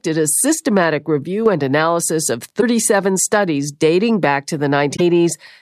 a systematic review and analysis of 37 studies dating back to the 1980s